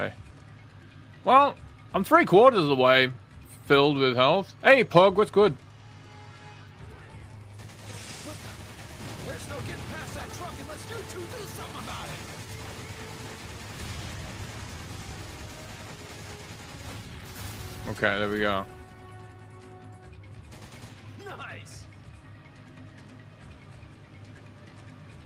Well, I'm three quarters of the way filled with health. Hey, Pug, what's good? There we go. Nice.